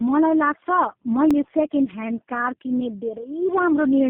मलाई लाग्छ मैले सेकेन्ड ह्यान्ड कार किन्ने धेरै राम्रो